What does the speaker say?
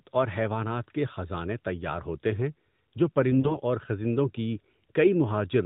اور حیوانات کے خزانے تیار ہوتے ہیں جو پرندوں اور خزندوں کی کئی مہاجر